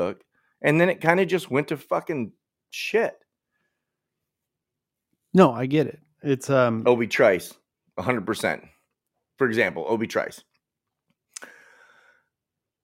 took, and then it kind of just went to fucking shit. No, I get it. It's um Obi Trice, hundred percent for example, Obi Trice.